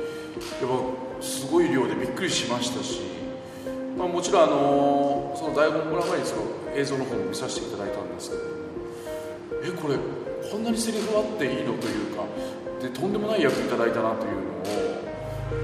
ぱすごい量でびっくりしましたし、まあ、もちろんあのその台本をご覧前にその映像の方も見させていただいたんですけどえこれこんなにセリフあっていいのというかでとんでもない役いただいたなという